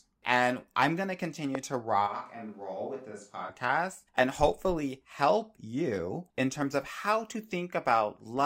And I'm going to continue to rock and roll with this podcast and hopefully help you in terms of how to think about